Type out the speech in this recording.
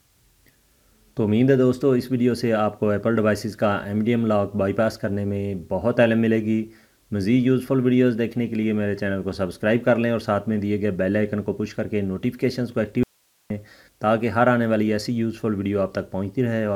तो उम्मीद है दोस्तों इस वीडियो से आपको एप्पल डिवाइसेस का एम लॉक बाईपास करने में बहुत अहम मिलेगी मज़ीद यूज़फुल वीडियोस देखने के लिए मेरे चैनल को सब्सक्राइब कर लें और साथ में दिए गए बेल आइकन को पुश करके नोटिफिकेशंस को एक्टिवेट लें ताकि हर आने वाली ऐसी यूज़फुल वीडियो आप तक पहुँचती रहे